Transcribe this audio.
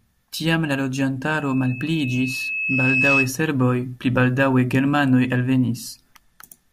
Tiam la loĝantaro malpliiĝis, baldaŭe serboj, pli baldaŭe germanoj alvenis.